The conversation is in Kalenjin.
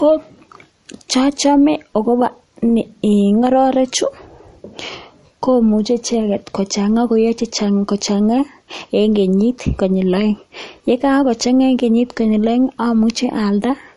ko kit ne achame agobo ng'ororechu, komuche icheget kochang'a ko iiyo che chang ko chang'a en kenyit konyil oeng' ye kagochang'a en kenyit konyil oeng' ii amuche alda